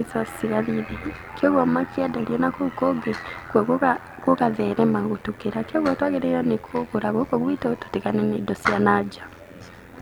mbeca cigathiĩ thĩ. Kogwo makĩenderio na kũu kũngĩ kwo gũgatherema gũtũkĩra. Kogwo twagĩrĩirwo nĩ kũgũra gũkũ gwitũ tũtigane na indo cia na nja.